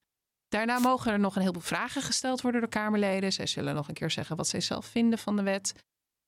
Daarna mogen er nog een heleboel vragen gesteld worden door Kamerleden. Zij zullen nog een keer zeggen wat zij zelf vinden van de wet.